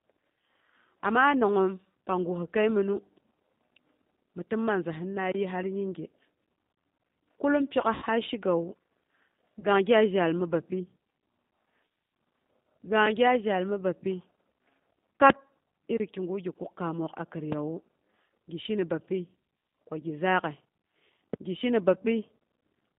amma nong ngoom, pangu kəiminu, mi təmanza sɨnna yii har yarige, kullum pyok'as sa ghe gawu, gang gya zhall mi bapyi. gang gya zhall mi bapyi. Kab iri kigu gi kuk kaamoon a kiriyawa gi shi ni bapyi ko gi zaak'əi, gi shi ni bapyi